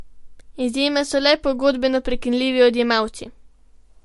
Izjema so le pogodbeno prekinljivi odjemalci.